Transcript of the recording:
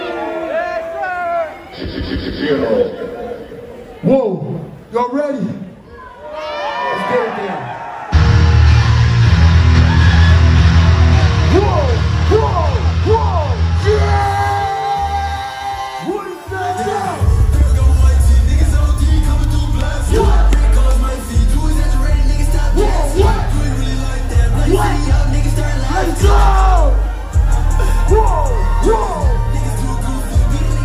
Whoa. Whoa, y'all ready? Thank you.